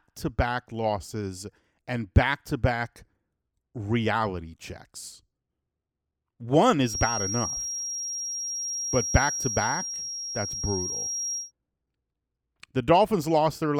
to back losses and back to back reality checks. One is bad enough, but back to back, that's brutal. The Dolphins lost their